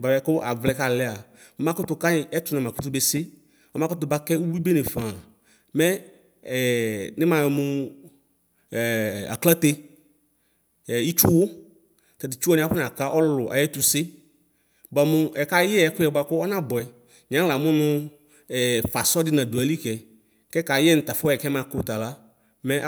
bʋakʋ avlɛ kalea makutu kayi ɛtʋ namakʋ bese ɔmakʋtʋ bakʋ ʋbi bene faa mɛ nimayɔ mʋ aklatɛ itsʋwʋ tatʋ itsʋ wani akɔnaka ɔlʋlʋ ayɛtʋse bʋa mʋ ɛkayɛ ɛkuyɛ bʋakʋ ɔmabʋɛ yanixla amʋnʋ fasɔdi nadʋ ayikɛ kɛkayɛ nʋ tafɔyɛ kɛ ma kʋ tala mɛ